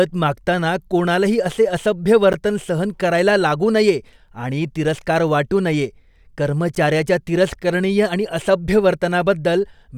मागताना कोणालाही असे असभ्य वर्तन सहन करायला लागू नये आणि तिरस्कार वाटू नये. कर्मचार्याच्या तिरस्करणीय आणि असभ्य वर्तनाबद्दल